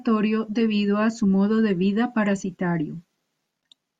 debido a su modo de vida parasitario.